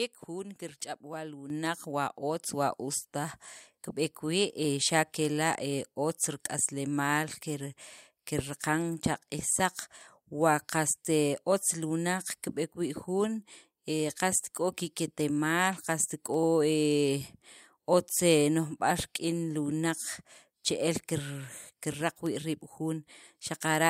jun kirch'ab' wa li wunaq wa otz wa os taj kib'eek wii', xa' kela' otz rik'aslemaal kir kiraq cha q'iij saq wa qast otz li wunaq kib'eek wii' jun. He qast k'o ki'kitemaal qast k'o he otz no'jb'al rik'in li wunaq che'el kir kiraq wii' riib' jun xaqara'